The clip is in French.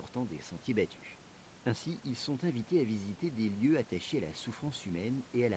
sortant des sentiers battus. Ainsi, ils sont invités à visiter des lieux attachés à la souffrance humaine et à la